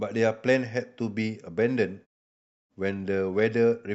but their plan had to be abandoned when the weather